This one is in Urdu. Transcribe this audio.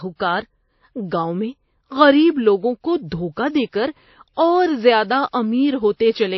ساہوکار گاؤں میں غریب لوگوں کو دھوکہ دے کر اور زیادہ امیر ہوتے چلے